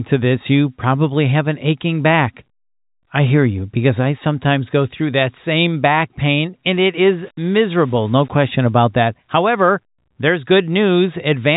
to this, you probably have an aching back. I hear you because I sometimes go through that same back pain and it is miserable, no question about that. However, there's good news. Advances